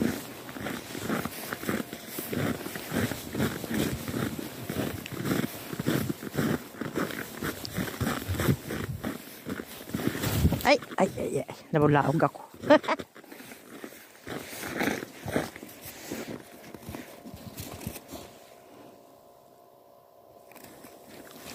ấy ấy ấy ấy là một lão ông